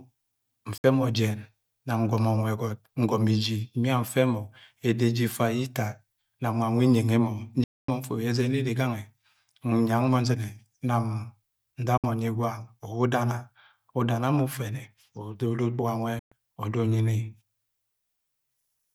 nfe mo jẹn, nam ngọmọ nwa ẹgọt, ngọmọ uji nbia nfẹ mọ. Eda eje ifa yẹ itad, nam nwa nwi nuẹnge mọ nuenge mọ nfu ẹzẹn yẹ ere gange, nuang mọ nzɨne, nam nda mọ nui gwam uwa udana. Udana mọ ufẹnẹ uru uda ukpuga nwe uda unyini.